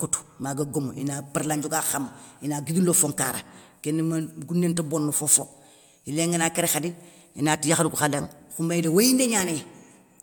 kotou, maga gomou ina parla ndioga khama, ina guidou lo fon nkara, kén ndima gouné nta bono fofo, yilé ngana kéré khadi, inati yakharou kou khadanŋe khoumbéné dé woyindégna néy,